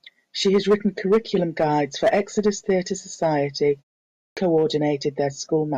She has written curriculum guides for Exodus Theatre Society coordinated their school